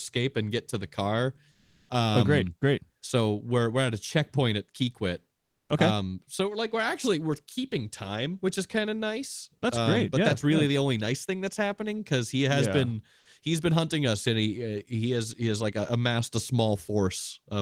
escape and get to the car. Um, oh, great, um, great. So we're we're at a checkpoint at Keyquit. Okay. Um, so we're like we're actually we're keeping time, which is kind of nice. That's um, great. But yeah, that's really yeah. the only nice thing that's happening because he has yeah. been he's been hunting us, and he uh, he has he has like a, amassed a small force of